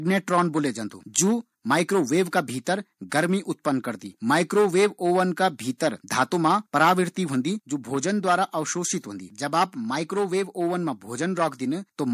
मैग्नेट्रोन बोलये जांदु जु माइकरोवेव का भीतर गर्मी पैदा करदु धातु की परावृति होण पर भोजन द्वारा गर्मी